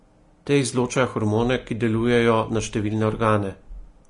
Te izločajo hormone, ki delujejo na številne organe.